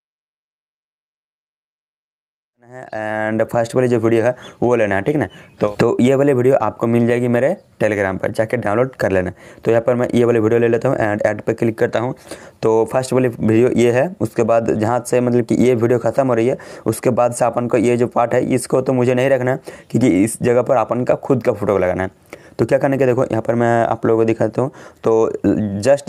तो आपको क्या करना है कि न्यू प्रोजेक्ट पर क्लिक करना है एंड फर्स्ट वाली जो वीडियो है वो लेना है ठीक ना तो तो ये वाली वीडियो आपको मिल जाएगी मेरे टेलीग्राम पर जाके डाउनलोड कर लेना तो यहाँ पर मैं ये वाली वीडियो ले लेता हूँ एंड ऐड पर क्लिक करता हूँ तो फर्स्ट वाली वीडियो ये है उसके बाद जहाँ से मतलब कि ये वीडियो ख़त्म हो रही है उसके बाद से अपन को ये जो पार्ट है इसको तो मुझे नहीं रखना क्योंकि इस जगह पर अपन का खुद का फ़ोटो लगाना है तो क्या करने के देखो यहाँ पर मैं आप लोगों को दिखाता हूँ तो जस्ट